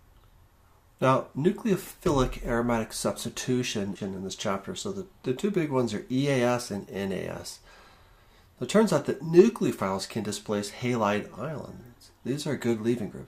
Now, nucleophilic aromatic substitution in this chapter. So the, the two big ones are EAS and NAS. So it turns out that nucleophiles can displace halide ions. These are good leaving groups,